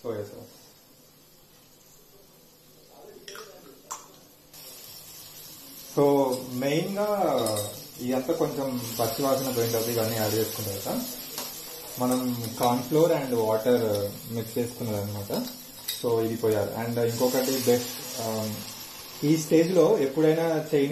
soya sauce so main గా ఇదంతా కొంచెం పచ్చి వాసన పోయినప్పుడు ఇవన్నీ యాడ్ చేసుకున్న తర్వాత మనం కార్న్ఫ్లోర్ అండ్ వాటర్ మిక్స్ చేసుకున్నది అనమాట సో ఇది పోయారు అండ్ ఇంకొకటి బెస్ట్ ఈ స్టేజ్ లో ఎప్పుడైనా చైనీస్